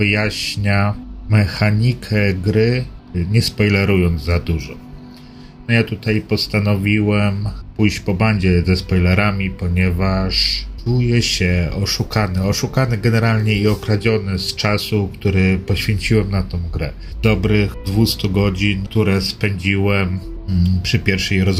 wyjaśnia mechanikę gry, nie spoilerując za dużo. No ja tutaj postanowiłem pójść po bandzie ze spoilerami, ponieważ czuję się oszukany. Oszukany generalnie i okradziony z czasu, który poświęciłem na tą grę. Dobrych 200 godzin, które spędziłem mm, przy pierwszej